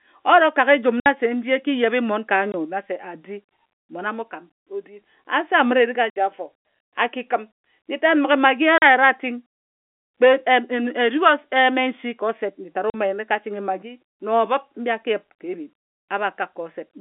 o ro ka ejum nna se nja e ki yebhe mmon ka nnyo nna se a di mmo a mo kam o di. Ase amǝr erik aji afo a ki kǝm nji tat mmǝghe magi yet a rǝra ating kpe eruk n si ka osep mo yen e ka chinghi magi na obhǝp mbi a ki yǝp ka ebhin a bha kak ka osep